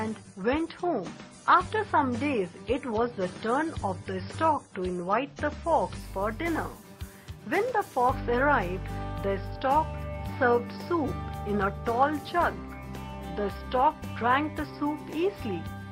went home. After some days, it was the turn of the stork to invite the fox for dinner. When the fox arrived, the stork served soup in a tall jug. The stork drank the soup easily,